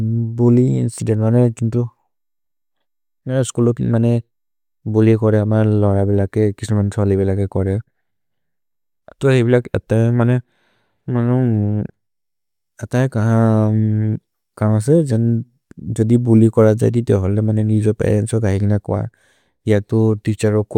भुलि इन्चिदेन्त् मने छिन्तु स्छूलो मने बुलि कोरे अम लर बिल के, किस्न मन् शलि बिल के कोरे अतो है बिल अतये मने मनो अतये। कह कमसे जनि जोदि बुलि कोर जय्दि ते होल्दे मने निजो परेन्त्स् हो गहिल् न कुअ य तु तेअछेर् हो